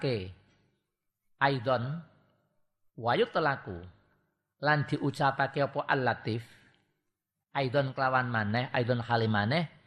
aidon wayu telaku lan diucapake apa al-latif aidon kelawan maneh aidon khali maneh